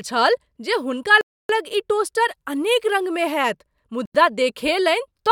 छल जे हुनका लग ई टोस्टर अनेक रङ्गमे होयत मुदा, देखेलनि